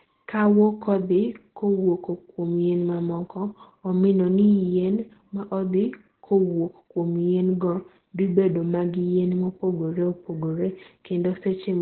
kawo kodhi kowuoko kuom yien mamoko omino ni yien ma opidhi kowuok kuom yien go dhibedo mad yien mopogore opogore kendo seche